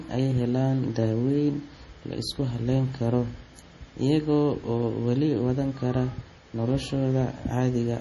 ay helaan daaweyn la isku halayn karo iyaga oo weli wadan kara noloshooda caadiga